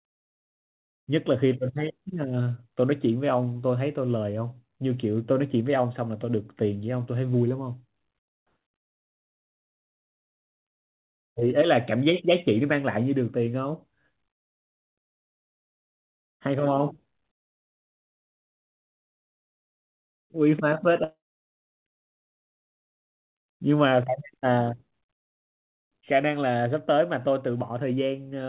nhất là khi tôi thấy ờ, tôi nói chuyện với ông tôi thấy tôi lời không như kiểu tôi nói chuyện với ông xong là tôi được tiền với ông tôi thấy vui lắm không thì ấy là cảm giác giá trị nó mang lại như đường tiền không hay không không uy phá phết nhưng mà khả năng là khả năng là sắp tới mà tôi từ bỏ thời gian